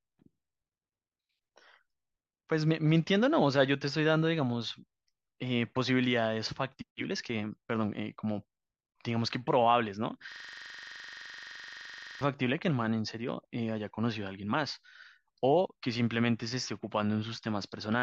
Pues mi- mintiendo no, o sea, yo te estoy dando, digamos, eh, posibilidades factibles que, perdón, eh, como digamos que probables, ¿no? factible que el man en serio eh, haya conocido a alguien más, o que simplemente se esté ocupando en sus temas personales,